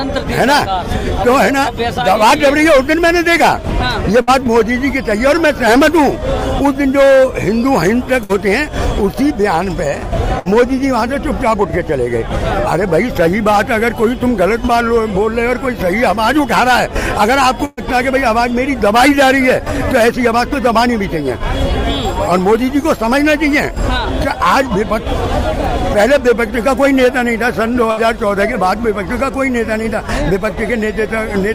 है ना तो है ना बात तो जब रही है उस दिन मैंने देखा हाँ। ये बात मोदी जी की चाहिए और मैं सहमत हूँ उस दिन जो हिंदू हिंसक होते हैं उसी बयान पे मोदी जी वहाँ से चुपचाप उठ के चले गए अरे भाई सही बात अगर कोई तुम गलत बात बोल रहे हो और कोई सही आवाज़ उठा रहा है अगर आपको लगता है कि भाई आवाज़ मेरी दबाई जा रही है तो ऐसी आवाज़ तो दबानी भी चाहिए और मोदी जी को समझना चाहिए हाँ। कि आज विपक्ष पहले विपक्ष का कोई नेता नहीं था सन 2014 के बाद विपक्ष का कोई नेता नहीं था विपक्ष के नेता नेता